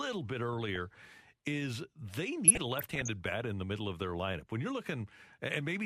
little bit earlier, is they need a left-handed bat in the middle of their lineup. When you're looking, and maybe